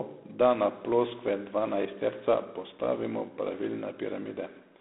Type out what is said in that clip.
da na ploskve dvanajsterca postavimo pravilne piramide.